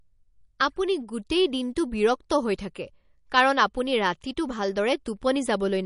আপুনি গোটেই দিনটো বিৰক্ত হৈ থাকে কাৰণ আপুনি ৰাতিটো ভালদৰে টোপনি যাবলৈ